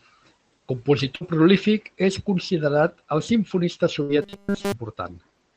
Compositor prolífic, és considerat el simfonista soviètic més important.